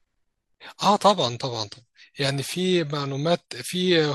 آه طبعا طبعا طبعا يعني في معلومات في